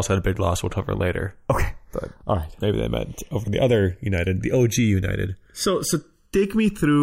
also had a big loss. We'll cover later. Okay, but all right, maybe they meant over the other United, the OG United. So, so take me through